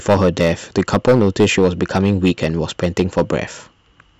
before her death the couple noticed she was becoming weak and was panting for breath